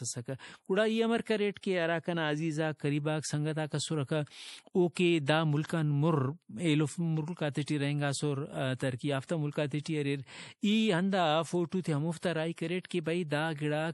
اسکہ گڑا ای امر کریٹ کہ ہراکنا عزیزاک قریباک سنگتاک اسرکہ او کہ دا مُلک آن مُر ایلوف مُلکاتے ٹی رہینگاسر ترقیافتہ مُلکاتے ٹی اریر ای ہندا فوٹوتے ہموفتا راہی کریٹ کہ بھئی دا گڑاک